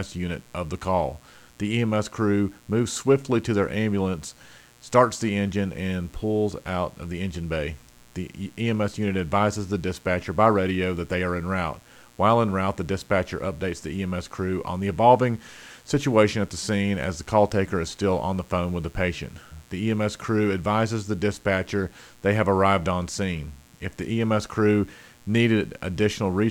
unit of the call. The EMS crew moves swiftly to their ambulance, starts the engine, and pulls out of the engine bay. The EMS unit advises the dispatcher by radio that they are en route. While en route, the dispatcher updates the EMS crew on the evolving situation at the scene as the call taker is still on the phone with the patient. The EMS crew advises the dispatcher they have arrived on scene. If the EMS crew needed additional